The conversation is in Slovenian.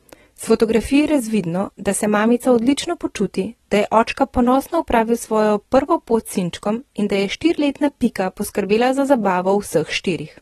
S fotografij je razvidno, da se mamica odlično počuti, da je očka ponosno opravil svojo prvo pot s sinčkom in da je štiriletna Pika poskrbela za zabavo vseh štirih.